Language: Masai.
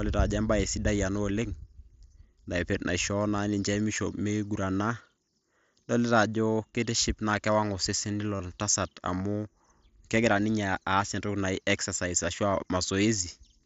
adolita ajo embae sidai ena oleng naishoo naa ninche meigurana adolita ajo keitiship naa kewang osesen lilo tasat amu kegira ninye aas entoki naji exercise ashua mazoezi